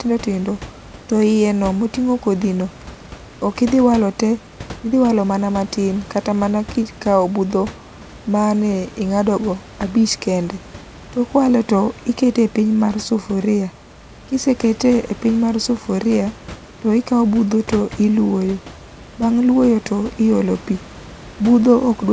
tindo to iyeno moting'o kodhino, ok idhi walo te, idhi walo mana matin, kata mana kikawo budho mane ing'adogo abich kende. To ikete piny mar sufuria kisekete e piny mar sufuria to ikawo budho to ilwoyo, bang' lwoyo to iolo pi. Budho ok